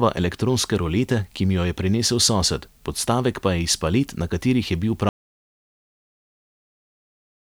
elektronske rolete, ki mi jo je prinesel sosed, podstavek pa je iz palet, na katerih je bil